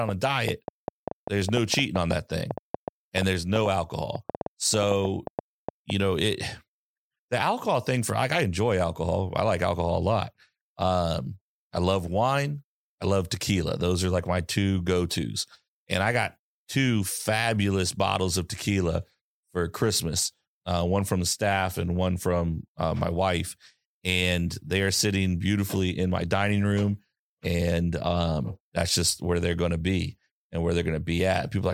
on a diet, there's no cheating on that thing and there's no alcohol. So, you know, it, the alcohol thing for like, I enjoy alcohol. I like alcohol a lot. Um, I love wine. I love tequila. Those are like my two go tos. And I got two fabulous bottles of tequila for Christmas. Uh, one from the staff and one from uh, my wife and they are sitting beautifully in my dining room. And um, that's just where they're going to be and where they're going to be at. People like,